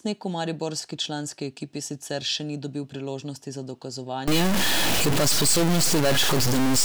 v mariborski članski ekipi sicer še ni dobil priložnosti za dokazovanje, je pa sposobnosti več kot